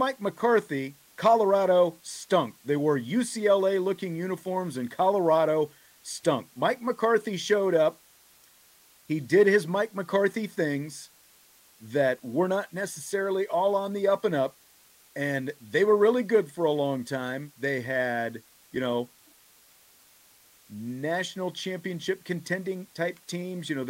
Mike McCarthy, Colorado stunk. They wore UCLA looking uniforms and Colorado stunk. Mike McCarthy showed up. He did his Mike McCarthy things that were not necessarily all on the up and up. And they were really good for a long time. They had, you know, national championship contending type teams. You know,